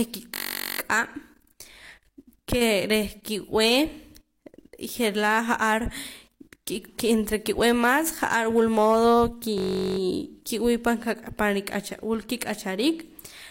kiq'ab' ke reh ki'b'ee y je'laa ja'ar ke entre ki'b'ee mas ja'ar wulmodo ki wula ki k'achariik